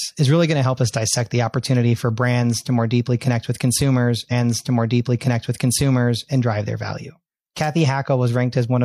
is really going to help us dissect the opportunity for brands to more deeply connect with consumers and drive their value. Kathy Hackl was ranked as one of